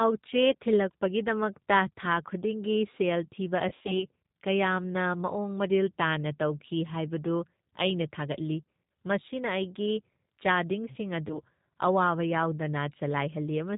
ꯆꯦ ꯊꯤꯜꯂꯛꯄꯒꯤꯗꯃꯛꯇ ꯊꯥ ꯈꯨꯗꯤꯡꯒꯤ ꯁꯦꯜ ꯊꯤꯕ ꯑꯁꯤ ꯀꯌꯥꯝꯅ ꯃꯑꯣꯡ ꯃꯔꯤꯜ ꯇꯥꯅ ꯇꯧꯈꯤ ꯍꯥꯏꯕꯗꯨ ꯑꯩ ꯊꯥꯒꯠꯂꯤ꯫ ꯃꯁꯤꯅ ꯑꯩꯒꯤ ꯆꯥꯗꯤꯡꯁꯤꯡ ꯑꯗꯨ ꯑꯋꯥꯕ ꯌꯥꯎꯗꯅ ꯆꯂꯥꯏꯍꯜꯂꯤ